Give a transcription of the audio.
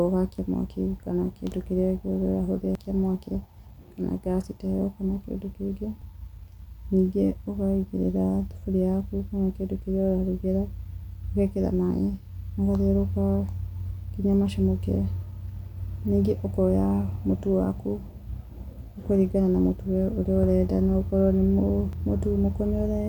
ũgakia mwaki kana kĩndũ kĩrĩa kĩngĩ ũrahũthĩra kĩa mwaki, ta gasi ta ĩno kanakĩndũ kĩngĩ. Ningĩ ũkaigĩrĩra thaburĩa yaku kana kĩndũ kĩrĩa ũrarugĩra ũgekĩra maĩ, matherũka kana macamũka ningĩ ũkoya mũtu waku nĩgũkũringana na mũtu ũrĩa ũrenda, no ũkorwo nĩ mũtu mũkonyore